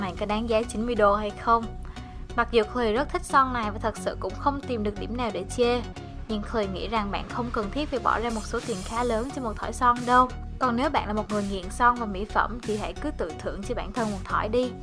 này có đáng giá 90 đô hay không. Mặc dù Khuê rất thích son này và thật sự cũng không tìm được điểm nào để chê, nhưng Khuê nghĩ rằng bạn không cần thiết phải bỏ ra một số tiền khá lớn cho một thỏi son đâu. Còn nếu bạn là một người nghiện son và mỹ phẩm thì hãy cứ tự thưởng cho bản thân một thỏi đi,